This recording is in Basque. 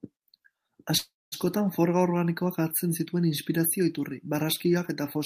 Askotan, forma organikoak hartzen zituen inspirazio-iturri, barraskiloak eta